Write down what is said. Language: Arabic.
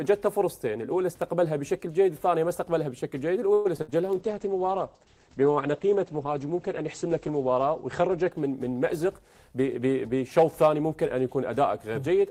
اجته فرصتين، الاولى استقبلها بشكل جيد، الثانيه ما استقبلها بشكل جيد، الاولى سجلها وانتهت المباراه. بما معنى قيمه مهاجم ممكن ان يحسم لك المباراه ويخرجك من من مازق بشوط ثاني ممكن ان يكون ادائك غير جيد